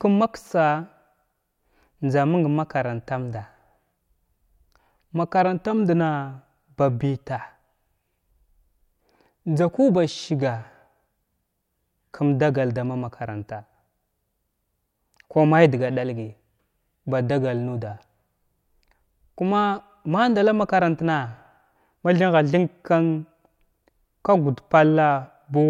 makstsa am njzaməng makarata nɗa makratandana bəta njza ku bad səga’a kum dagal dama makaranta ku may dga ɗalgəy ba dagal nuda kum mandala makarəntna ma thingha thing kan ka gud palla, buuwa,